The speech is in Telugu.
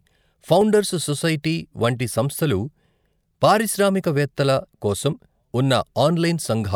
ఫౌండర్స్ సొసైటీ వంటి సంస్థలు పారిశ్రామికవేత్తల కోసం ఉన్న ఆన్లైన్ సంఘాలు.